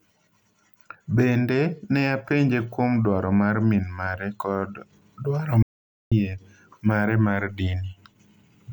“Bende, ne apenje kuom dwaro mar min mare kod dwaro yie mare mar dini.”